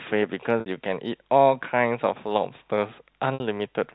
buffet because you can eat all kinds of lobsters unlimited